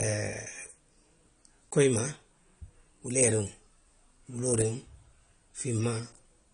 E koyimaa, wuleeriŋo, buluuriŋo. finmaa.